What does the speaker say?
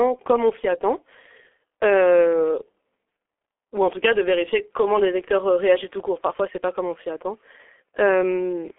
comme on s'y attend, ou en tout cas de vérifier comment le détecteur réagit tout court. Parfois, c'est pas comme on s'y attend. Euh,